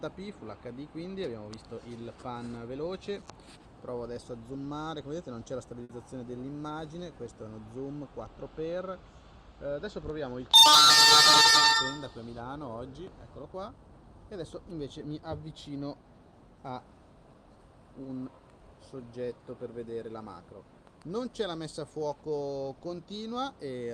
Full HD quindi, abbiamo visto il fan veloce provo adesso a zoomare, come vedete non c'è la stabilizzazione dell'immagine questo è uno zoom 4x eh, adesso proviamo il tenda qui a Milano oggi, eccolo qua e adesso invece mi avvicino a un soggetto per vedere la macro non c'è la messa a fuoco continua e